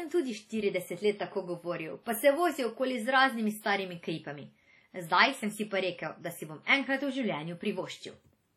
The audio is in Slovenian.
sem tudi štirideset let tako govoril, pa se vozil okoli z raznimi starimi kripami, zdaj sem si pa rekel, da si bom enkrat v življenju privoščil!